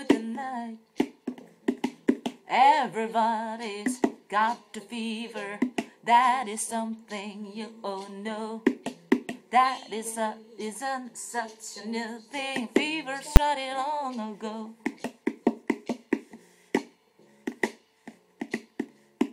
the night. Everybody's got the fever. That is something you all know. That is a, isn't such a new thing. Fever started long ago.